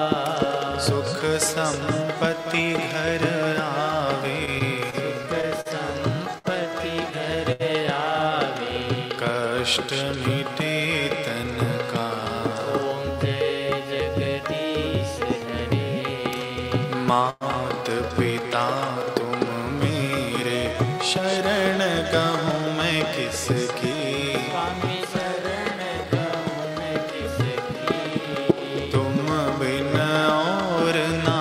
अष्टमी मिटे तन का ओम जय जगदीश हरे मात पिता तुम मेरे शरण कहूँ मैं किसकी